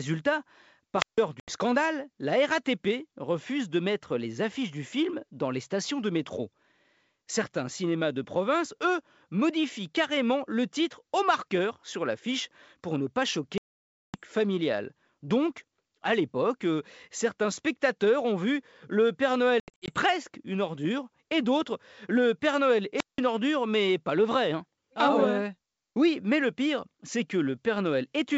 Résultat, par peur du scandale, la RATP refuse de mettre les affiches du film dans les stations de métro. Certains cinémas de province, eux, modifient carrément le titre au marqueur sur l'affiche pour ne pas choquer familial. Donc, à l'époque, euh, certains spectateurs ont vu Le Père Noël est presque une ordure et d'autres Le Père Noël une ordure mais pas le vrai. Hein. Ah, ah ouais oui, mais le pire, c'est que Le Père Noël est une